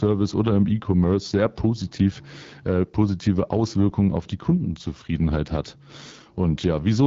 oder im E-Commerce sehr positiv, äh, positive Auswirkungen auf die Kundenzufriedenheit hat. Und ja, wieso